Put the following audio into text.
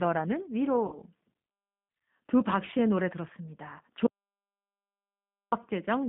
너라는 위로. 두 박씨의 노래 들었습니다. 존 박재정,